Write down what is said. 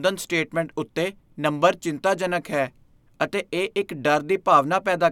statement ਉੱਤੇ number ਚਿੰਤਾਜਨਕ ਹੈ, ਅਤੇ ਇਹ ਇੱਕ ਡਰ ਦੀ ਭਾਵਨਾ ਪੈਦਾ